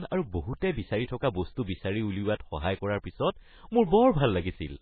আৰু বহুতে বিচাৰি থকা বস্তু বিচাৰি উলিওৱাত সহায় কৰাৰ পিছত মোৰ বৰ ভাল লাগিছিল।